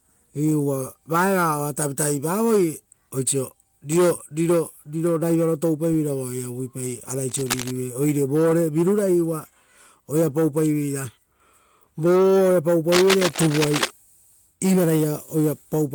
Iu uva va eva oa tavitavipavoi, osio riro raiva toupai vaoia oaia uvuipa araisi oriorivere. Oire vore virurai uva oira paupaiveira. Vo uva oira paupaiveira, vo tuvua ivaraia, uva oira